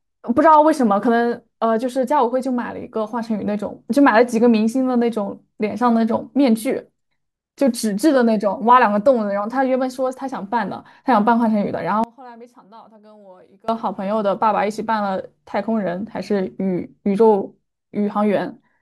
不知道为什么，可能呃，就是家委会就买了一个华晨宇那种，就买了几个明星的那种脸上的那种面具，就纸质的那种，挖两个洞的。然后他原本说他想办的，他想办华晨宇的，然后后来没抢到，他跟我一个好朋友的爸爸一起办了太空人，还是宇宇宙宇航员。